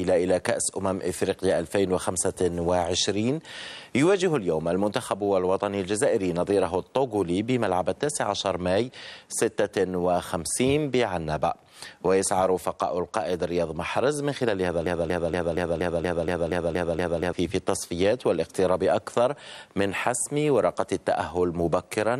إلى كأس أمم إفريقيا 2025 يواجه اليوم المنتخب الوطني الجزائري نظيره الطوغولي بملعب التاسع عشر ماي 56 بعنبة ويسعى رفقاء القائد رياض محرز من خلال هذا في التصفيات والاقتراب أكثر من حسم ورقة التأهل مبكرا